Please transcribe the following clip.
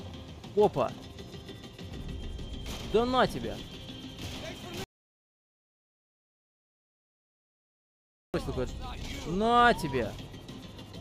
Опа, да на тебе. бросил. Говорит, на тебе!